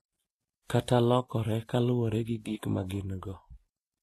Kata lokore kaluwore gi gik ma gin-go,